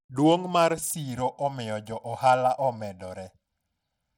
duong' mar siro omiyo jo ohala omedore